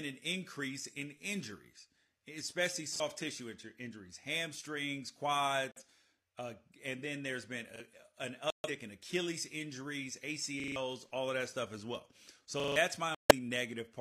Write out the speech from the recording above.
an increase in injuries, especially soft tissue injuries, hamstrings, quads. Uh, and then there's been a, an uptick in Achilles injuries, ACLs, all of that stuff as well. So that's my only negative